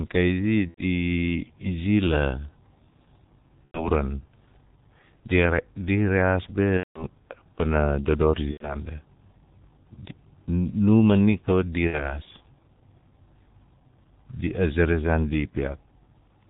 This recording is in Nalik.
ka izi di izi la- lauran di rex- di rexaas be pana dodor zinaada n- n- nu ma ni kawit di rexaas, a ze ra zaan ndi piyaat,